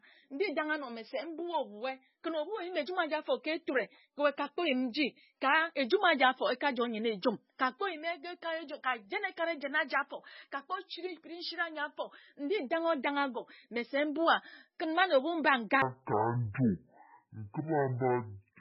kən mane obhu mba nga ka nju n kəbha m ba